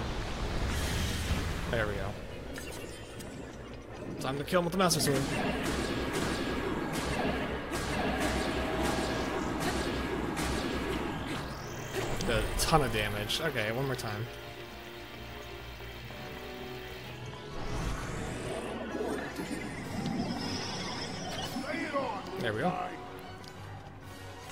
There we go. Time to kill him with the Master Sword. a ton of damage. Okay, one more time. There we go.